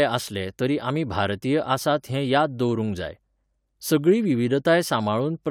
आसले तरी आमी भारतीय आसात हें याद दवरूंक जाय. सगळी विविधताय साबंळून